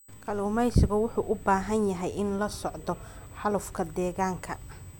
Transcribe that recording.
Kalluumeysigu wuxuu u baahan yahay inuu la socdo xaalufka deegaanka.